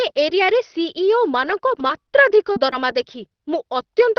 ଏରିଆ'ରେ ସି.ଇ.ଓ.ମାନଙ୍କ ମାତ୍ରାଧିକ ଦରମା ଦେଖି ମୁଁ ଅତ୍ୟନ୍ତ